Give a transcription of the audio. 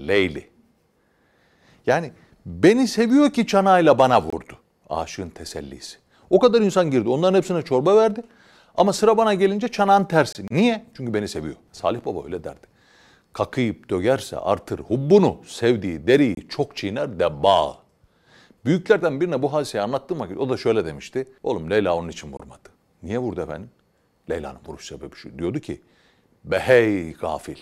Leyli? Yani beni seviyor ki çanağıyla bana vurdu. Aşığın tesellisi. O kadar insan girdi. Onların hepsine çorba verdi. Ama sıra bana gelince çanağın tersi. Niye? Çünkü beni seviyor. Salih Baba öyle derdi. Kakıyıp dögerse artır hubbunu, sevdiği deriyi çok çiğner de bağ. Büyüklerden birine bu hadiseyi anlattığım vakit o da şöyle demişti. Oğlum Leyla onun için vurmadı. Niye vurdu efendim? Leyla'nın vuruş sebebi şu. Diyordu ki, be hey gafil.